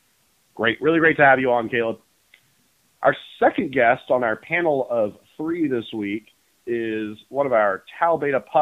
Great. Really great to have you on, Kaleb. Our second guest on our panel of three this week is one of our Tau Beta Puff